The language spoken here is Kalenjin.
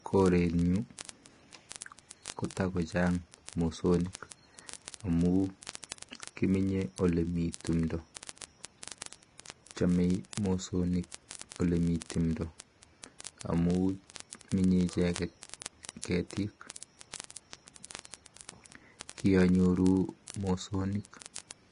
Koreen nyuun ko takochaang mosoniik amun kimenyee oletimndoo amun menye icheget ketik kyanyoruu mosonik